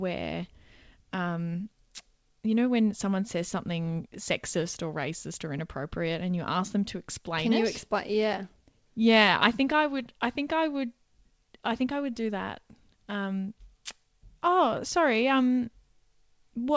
where, um, you know, when someone says something sexist or racist or inappropriate, and you ask them to explain Can it. you explain? Yeah. Yeah, I think I would. I think I would. I think I would do that. Um, oh, sorry, um, what